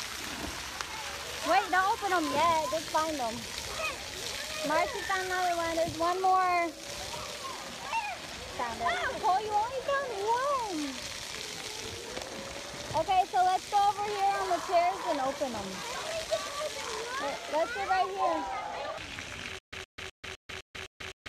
them yet. Just find them. Marci found another one. There's one more. Found it. Oh, you only found one. Okay, so let's go over here on the chairs and open them. Let's sit right here.